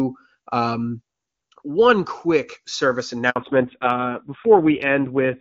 um, one quick service announcement uh, before we end with